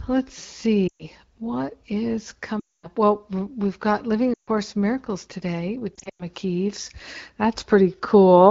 let's see what is coming up. Well, we've got Living Course Miracles today with Tammy Keeves. That's pretty cool.